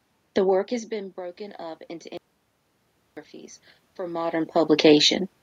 The work has been broken up into biographies for modern publication.